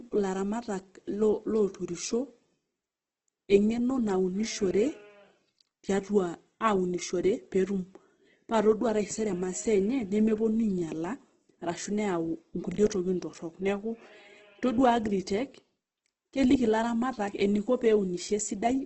ilaramatak loturisho eng'eno naunishore, tiatua aunishore, pee ituadua taisere imasaa enye nemepuonu aing'iala arashu neyau nkulie tokitin torok, neeku itodua agritech keliki ilaramatak eniko pee unisho esidai,